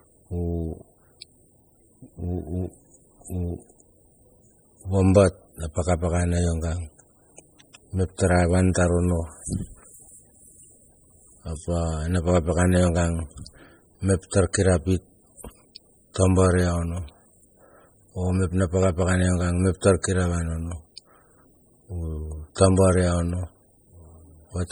u u u u vabat na pakapakana iongang mep tar kir a pit. Tabar ya onno o mep na pakapakana ionge mep tar kir a van ono u tabar ya onno u